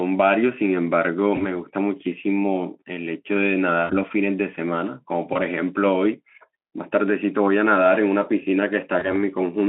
varios, sin embargo, me gusta muchísimo el hecho de nadar los fines de semana, como por ejemplo hoy, más tardecito voy a nadar en una piscina que está en mi conjunto.